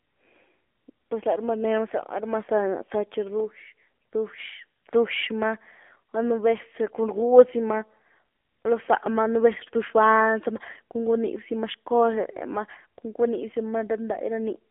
Puez larumaa rníeramaa zaramaa za-za chi rduax-rduax-rduax maa, gula nubéz cun rgwuezirumaa loóh záahmaa, nubéz rduax banyzamaa cun gúnibzimaa xcolemaa, cun gúnibzimaa dnai ra niímaa